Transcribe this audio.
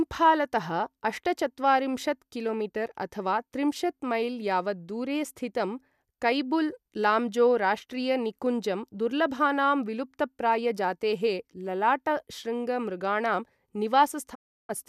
इम्फालतः अष्टचत्वारिंशत् कि.मी.अथवा त्रिंशत् मील् यावत् दूरे स्थितं कैबुल् लाम्जो राष्ट्रिय निकुञ्जं दुर्लभानां विलुप्तप्राय जातेः ललाटशृङ्ग मृगाणां निवासस्थानम् अस्ति।